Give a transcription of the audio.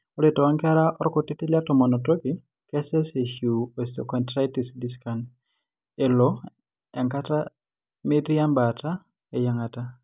Ore toonkera orkutiti letomon otoki, kesesh eishiu osteochondritis dissecans elo enkata metii embaata eyieng'ata.